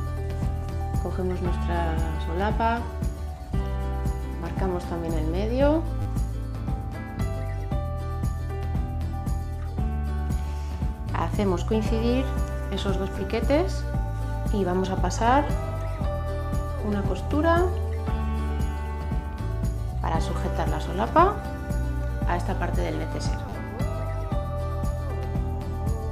Cogemos nuestra solapa, Sacamos también el medio. Hacemos coincidir esos dos piquetes y vamos a pasar una costura para sujetar la solapa a esta parte del neceser.